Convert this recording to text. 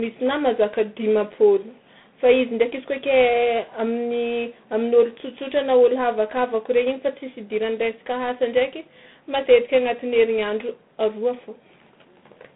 misy na mahazaka dimampôlo, fa izy ndraiky izy koa akay amin'ny amin'ny ôlo tsotsotra na ôlo havakavako regny igny fa tsisy idiran'ny resaka asa ndraiky matetika agnatin'ny herignandro roa fao.